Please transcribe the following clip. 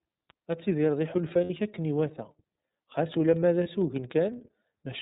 Ad tidireḍ iḥulfan-ik akken iwata ɣas ulamma d asugen kan maca